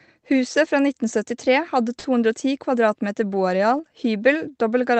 Huset fra 1973 hadde 210 kvadratmeter boareal, hybel, dobbel